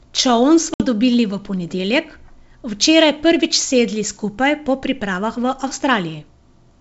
Čoln sva dobili v ponedeljek, včeraj prvič sedli skupaj po pripravah v Avstraliji.